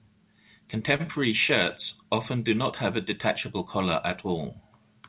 Contemporary shirts often do not have a detachable collar at all.